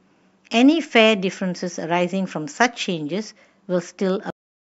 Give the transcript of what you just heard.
any fare difference arising from such changes will still